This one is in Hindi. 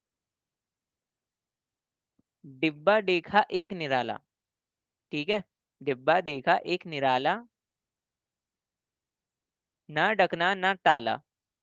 डिब्बा देखा एक निराला ठीक है डिब्बा देखा एक निराला ना डकना ना टाला